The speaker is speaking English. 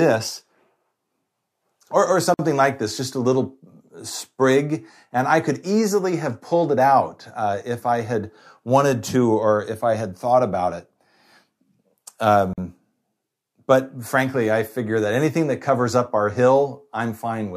this, or, or something like this, just a little sprig, and I could easily have pulled it out uh, if I had wanted to or if I had thought about it. Um, but frankly, I figure that anything that covers up our hill, I'm fine